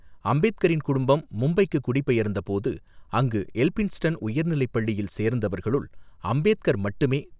அம்பேத்கரின் குடும்பம் மும்பைக்கு குடிபெயர்ந்தபோது, அங்கு எல்பின்ஸ்டன் உயர்நிலைப் பள்ளியில் சேர்ந்தவர்களுள் அம்பேத்கர் மட்டுமே